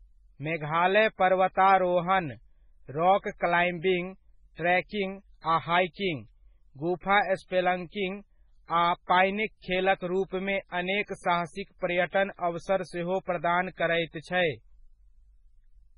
मेघालय पर्वतारोहण, rock climbing, trekking आ hiking, गुफा स्पेलंकिंग आ पानिक खेलक रूपमे अनेक साहसिक पर्यटन अवसर सेहो प्रदान करैत छै।